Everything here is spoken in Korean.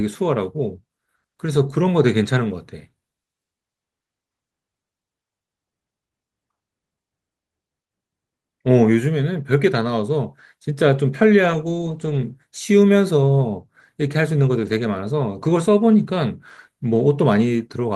수월하고 그래서 그런 거 되게 괜찮은 것 같아. 어, 요즘에는 별게 다 나와서 진짜 좀 편리하고 좀 쉬우면서 이렇게 할 수 있는 것들이 되게 많아서 그걸 써보니까 뭐 옷도 많이